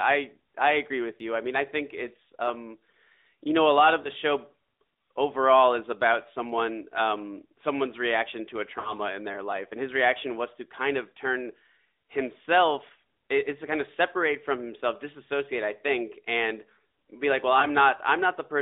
I, I agree with you. I mean, I think it's um, you know, a lot of show overall is about someone um, someone's reaction to a trauma in their life, and his reaction was to kind of turn himself is to kind of separate from himself, disassociate, I think, and be like, well, I'm not I'm not the person